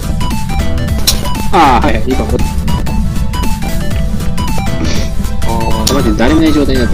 ああ、ははい、いいかも。ああ、マジで誰もない状態になって